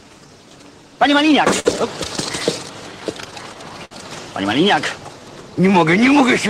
Pani Maliniak! Pani Maliniak! Nie mogę, nie mogę się